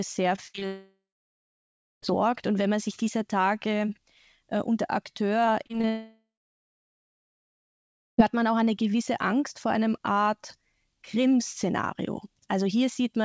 sehr viel gesorgt. Und wenn man sich dieser Tage äh, unter AkteurInnen hört man auch eine gewisse Angst vor einem Art Krim-Szenario. Also hier sieht